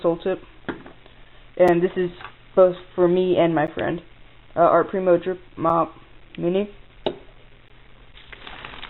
Soultip. And this is both for me and my friend uh, Art Primo Drip Mop Mini.